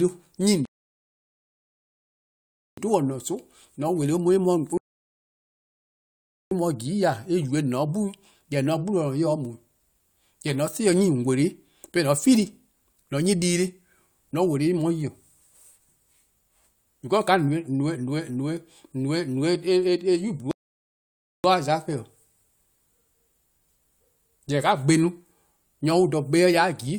wele-uh, 'nyne :on 'dhu-a :an-a'a: :soon' :mor :on wele-uh, on mu 'de :jini' :ya :yee' on yubo-eh :on :ne 'de 'gbu 'weh jorwor: :mo :on se 'de 'gbu :ne on :se 'de mu 'i. :jorwor: :mor :on si-dih 'nyne :on :wele-dih-a 'de :on 'feel-dih-a, 'de :on nyi-a dii-deh :mor :on wele-eh en mu 'de yi. Because ka :on no eh 'yu-yu: ti bo za-eh. Jorwoe: :ka gbe-a no, :mor :on 'wluh dha 'de gbe-a ya 'de